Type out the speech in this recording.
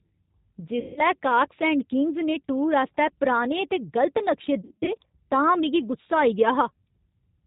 जिसलै Cox and Kings ने tour आस्तै पुराने ते गलत नक्शे दित्ते तां मिगी गुस्सा आई गेआ हा।